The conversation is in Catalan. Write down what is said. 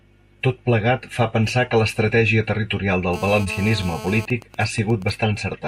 Tot plegat fa pensar que l'estratègia territorial del valencianisme polític ha sigut bastant encertada.